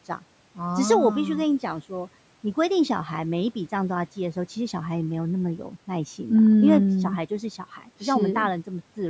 账。哦。只是我必须跟你讲说，你规定小孩每一笔账都要记的时候，其实小孩也没有那么有耐心啊。嗯。因为小孩就是小孩，不像我们大人这么自